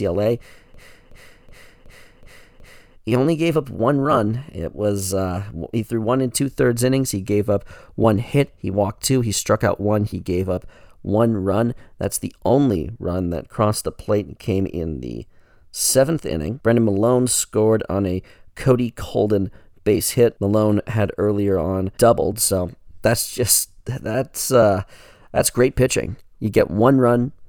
UCLA. He only gave up one run. It was uh, he threw one and two thirds innings. He gave up one hit. He walked two. He struck out one. He gave up one run. That's the only run that crossed the plate and came in the seventh inning. Brendan Malone scored on a Cody Colden base hit. Malone had earlier on doubled, so that's just that's uh, that's great pitching. You get one run,